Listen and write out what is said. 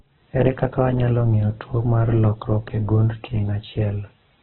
. Ere kaka wanyalo ng'eyo tuo mar lokruok e gund tieng' achiel?